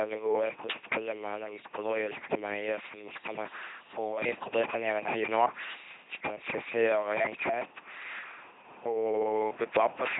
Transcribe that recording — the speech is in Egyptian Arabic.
اللي جواك وتتكلم عن القضايا الاجتماعية في المجتمع واي قضايا تانية من اي نوع لو كانت سياسية أو ايا كانت وبتعبر فيها